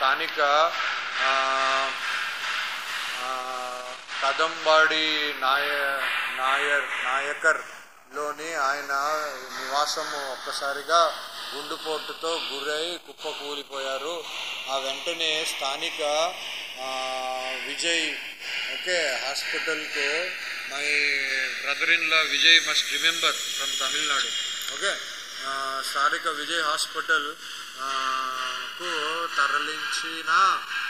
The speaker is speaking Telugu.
స్థానిక కదంబాడి నాయ నాయర్ నాయకర్లోని ఆయన నివాసము ఒక్కసారిగా గుండుపోటుతో గురై కుప్పకూలిపోయారు ఆ వెంటనే స్థానిక విజయ్ ఓకే హాస్పిటల్కు my brother in law Vijay must remember from Tamil Nadu okay స్థానిక విజయ్ హాస్పిటల్ కు తరలించిన